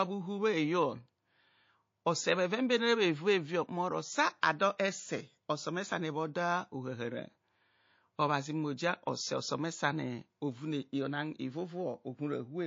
bhu hu bha he yo ose bhevenbene bhevibhevi mmoro sa ado ese osomsame bhaoda ohahara obhazi mmojia ose osomesane ovume ona livuvuu ohubhe ahubhe